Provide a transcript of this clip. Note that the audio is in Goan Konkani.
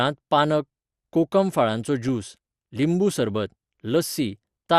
पानक, कोकम फळांचो ज्यूस, लिंबू सरबत, लस्सी,